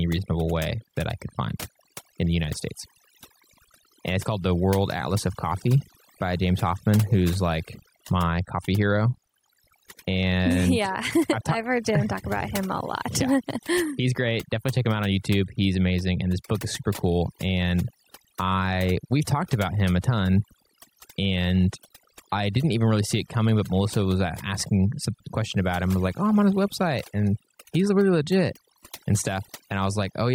reasonable way that I could find in the United States. And it's called The World Atlas of Coffee by James Hoffmann, who's like my coffee hero. And yeah, I've, ta- I've heard Jim talk about him a lot. yeah. He's great. Definitely check him out on YouTube. He's amazing. And this book is super cool. And I, we've talked about him a ton. And I didn't even really see it coming, but Melissa was uh, asking some question about him. I was like, "Oh, I'm on his website, and he's really legit and stuff." And I was like, "Oh